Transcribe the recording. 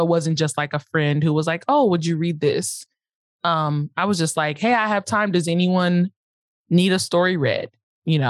it wasn't just like a friend who was like, "Oh, would you read this?" Um, I was just like, "Hey, I have time. Does anyone need a story read?" You